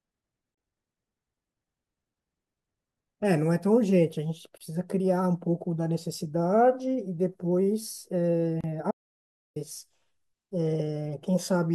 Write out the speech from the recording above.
É, não é tão urgente. A gente precisa criar um pouco da necessidade e depois é, a Mas é, quem sabe